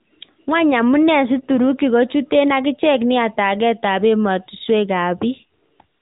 Kwang amune si turuki kochuten akichek nia taget ap emetuswek ap bii?